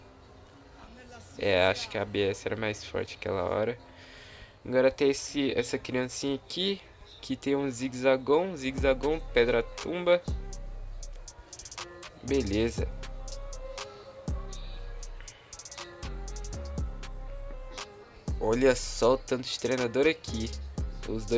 É, acho que a ABS era mais forte aquela hora. Agora tem esse, essa criancinha aqui. Aqui tem um zigzagão, zigzagão, pedra tumba. Beleza. Olha só o tanto de treinador aqui. Os dois